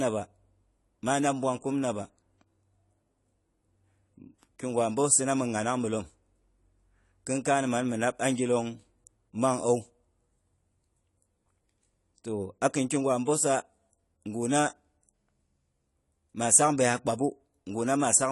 naba, maa nab mbwangkim naba. Kigwa boh sina min nghanang milom. Kinkaina man mi nab angilong, mang au. Toh akim kigwa bohsa, gwu na maa sak beiya kpabu, ngwu na ma saak